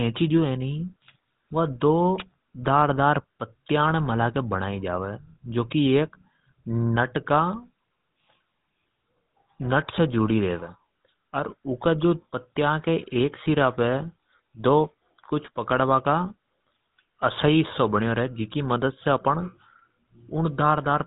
कैची जो है नी वा दो धारदार पत्या ण मला के बनाई जावे। जो की एक नट से जुड़ी रेवे। अर ऊँ का पत्या के एक सर पर दो कुछ पकड़ बा का असा ही हिस्सा बनो रेवे। जी की मदद से अप ण उन धारदार